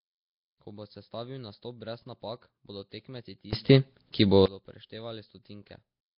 Ko bo sestavil nastop brez napak, bodo tekmeci tisti, ki bodo preštevali stotinke.